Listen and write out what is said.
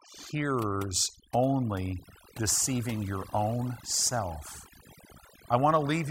hearers only, deceiving your own self. I want to leave